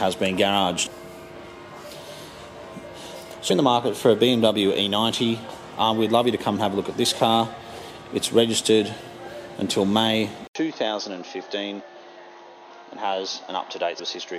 has been garaged. So in the market for a BMW E90, um, we'd love you to come and have a look at this car. It's registered until May 2015 and has an up to date service history.